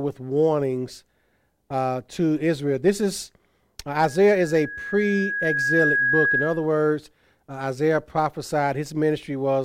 with warnings uh, to Israel. This is uh, Isaiah is a pre-exilic book. In other words, uh, Isaiah prophesied his ministry was